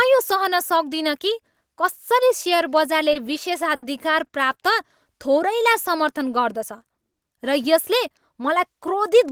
यो सहन सक्दिनँ कि कसरी सेयर बजारले विशेषाधिकार प्राप्त थोरैलाई समर्थन गर्दछ र यसले मलाई क्रोधित